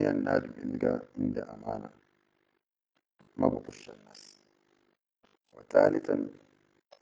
nadum ilga inda amana ma bi kissan nas, fa talitan,